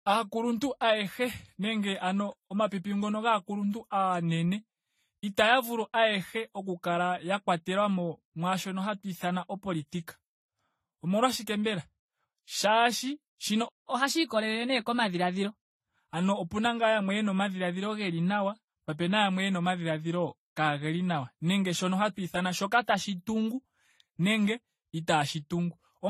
Aakuluntu ayehe nenge ano omapupi ngono gaakuluntu aanene itaya vulu ayehe oku kala a kwatelamo mwaashono hatu ithana kutya opolitika. Omolwashike mbela? Shaashhi ohali ikolele nee komadhiladhilo. ano opena ngaa yamwe yena omadhiladhilo geli nawa po opena yamwe yena omadhiladhilo gaali nawa. Nenge shoka hatu ithana shoka tashi tungu nenge itaashi tungu.